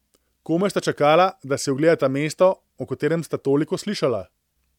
Komaj sta čakala, da si ogledata mesto, o katerem sta toliko slišala.